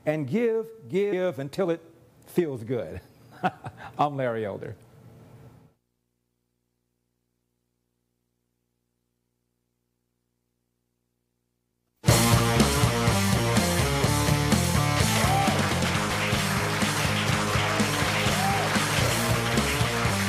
And give, give, give until it feels good. I'm Larry Elder.